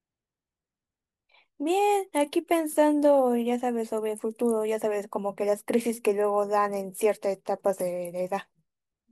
Bien, aquí pensando, ya sabes, sobre el futuro, ya sabes, como que las crisis que luego dan en ciertas etapas de la edad.